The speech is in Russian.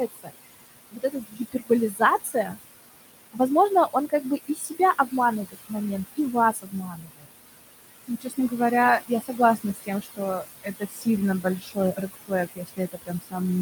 Вот эта вот гиперболизация, возможно, он как бы и себя обманывает этот момент, и вас обманывает. Ну, честно говоря, я согласна с тем, что это сильно большой red flag, если это прям в самом